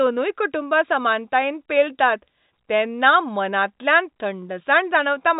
दोनूय कुटुंबां समानतायेन पेलतात तेन्ना मनांतल्यान थंडसाण जाणवता